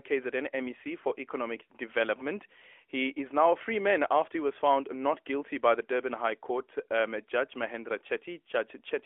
KZN MEC for Economic Development. He is now a free man after he was found not guilty by the Durban High Court um, Judge Mahendra Chetty. Judge Chetty